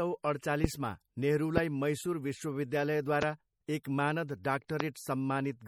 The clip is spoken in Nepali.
अड्चालिसमा, नेहरूलाई मैसूर विश्वविद्यालयद्वारा एक मानद डाक्टरेट सम्मानित